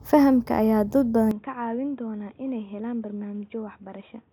Fahamka ayaa dad badan ka caawin doona inay helaan barnaamijyo waxbarasho.